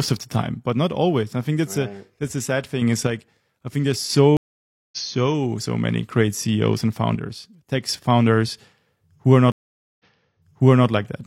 of the time, but not always. I think that's right. a that's a sad thing. It's like I think there's so so so many great CEOs and founders, tech founders, who are not like that.